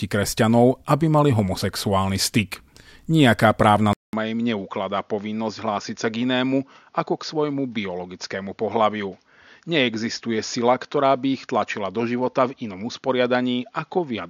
kresťanov, aby mali homosexuálny styk – Nijaká právna norma im neukladá povinnosť hlásiť sa k inému ako k svojmu biologickému pohlaviu. Neexistuje sila, ktorá by ich tlačila do života v inom usporiadaní ako v